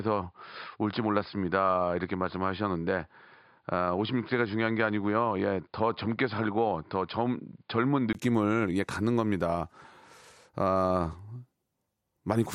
앞에서 울지 몰랐습니다. 이렇게 말씀하셨는데 아, 56세가 중요한 게 아니고요. 예, 더 젊게 살고 더 젊, 젊은 느낌을 예, 갖는 겁니다. 아, 많이